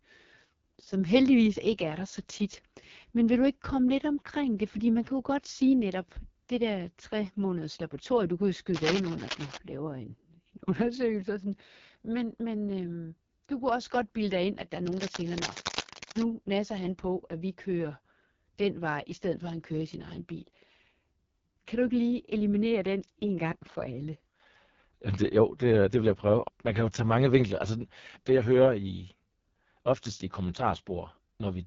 som heldigvis ikke er der så tit. Men vil du ikke komme lidt omkring det, fordi man kan jo godt sige netop, det der tre måneders laboratorium, du kunne jo skyde dig ind under, at du laver en, en undersøgelse og sådan, men, men øh, du kunne også godt bilde dig ind, at der er nogen, der tænker, nå, nu nasser han på, at vi kører den vej, i stedet for at han kører i sin egen bil. Kan du ikke lige eliminere den en gang for alle? Jamen det, jo, det, øh, det vil jeg prøve. Man kan jo tage mange vinkler. Altså, det jeg hører i, oftest i kommentarspor, når vi